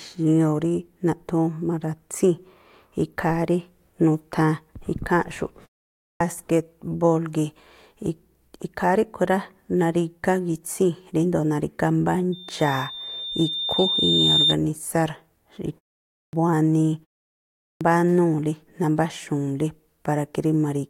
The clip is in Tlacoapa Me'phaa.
o̱ rí naꞌthúún ma̱ra̱tsíi̱n, ikhaa rí nu̱tha̱an ikháa̱nꞌxu̱ꞌ báske̱tbol gii̱, ikhaa ríꞌkhui̱ rá, narígá gitsíi̱n ríndo̱o narígá mbá ndxaa̱, ikhú iñii̱ organisár, wanii, nambánúu̱lí, nambáxu̱u̱nlí para ke rí ma̱ri̱gá